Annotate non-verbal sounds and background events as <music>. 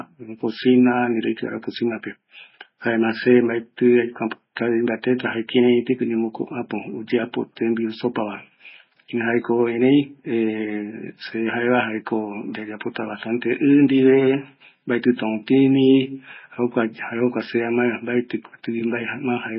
kosina, ani roike vaera kosinape, jaema se maetɨ aikua kavi mbateta jae kiraieteiko äpo oyeapo tembiu sopava, jaeko erei <hesitation> se jaeva yayapota bastante ɨ ndive, mbaetɨta otïni, jokua, jokua se amaeva mbaeti kuti ma